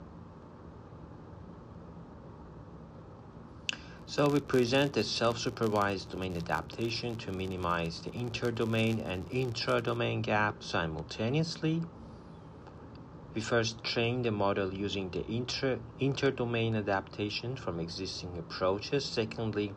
So we present a self-supervised domain adaptation to minimize the inter-domain and intra-domain gap simultaneously. We first train the model using the inter domain adaptation from existing approaches. Secondly,